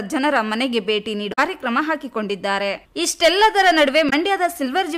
ಜನರ ಮನೆಗೆ ಭೇಟಿ ನೀಡುವ ಕಾರ್ಯಕ್ರಮ ಹಾಕಿಕೊಂಡಿದ್ದಾರೆ ಇಷ್ಟೆಲ್ಲದರ ನಡುವೆ ಮಂಡ್ಯದ ಸಿಲ್ವರ್